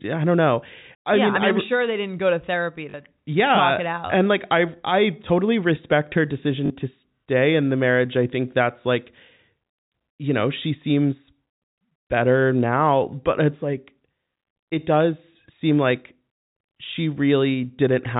I don't know. I yeah, mean, I am re- sure they didn't go to therapy to yeah, talk it out. And like I I totally respect her decision to stay in the marriage. I think that's like you know, she seems better now, but it's like it does seem like she really didn't